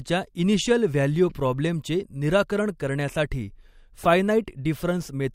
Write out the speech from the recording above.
initial value प्रॉब्लेमचे निराकरण करण्यासाठी फ़ायनाईट डिफ़रन्स